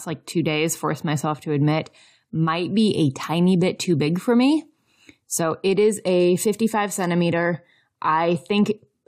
like two days forced myself to admit might be a tiny bit too big for me. So it is a 55 centimeter. I think